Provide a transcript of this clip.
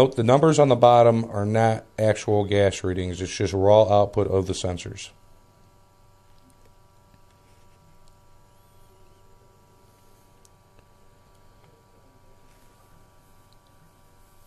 note the numbers on the bottom are not actual gas readings, it's just raw output of the sensors.